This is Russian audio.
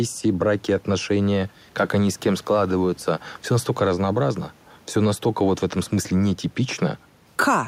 браки, отношения, как они с кем складываются, все настолько разнообразно, все настолько вот в этом смысле нетипично. К